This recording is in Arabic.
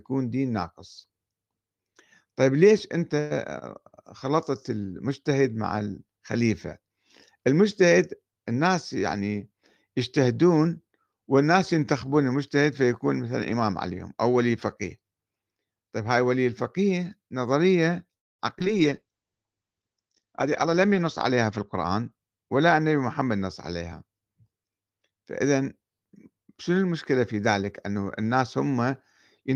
يكون دين ناقص طيب ليش أنت آه، خلطت المجتهد مع الخليفة المجتهد الناس يعني يجتهدون والناس ينتخبون المجتهد فيكون مثلا إمام عليهم أو ولي فقيه طيب هاي ولي الفقيه نظرية عقلية هذه الله لم ينص عليها في القرآن ولا النبي محمد نص عليها فإذا شنو المشكلة في ذلك أنه الناس هم